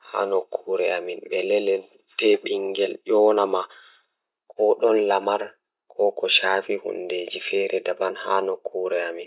internet. Internet waɗi ko laamɗe fowru sabu hokkude jengɗe e njangol ngal, nguurndam ngal sabu ɓe waawi jokkondirde laamɗe e rewɓe ngal. Internet waawi heɓɓude fiyaangu ngal e wuro, kadi waawde jokkondirde hoore rewɓe